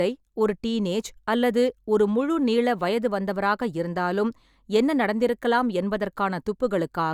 ஒரு teen age, அல்லது ஒரு முழு நீள வயது வந்தவராக இருந்தாலும், என்ன நடந்திருக்கலாம் என்பதற்கான துப்புகளுக்காக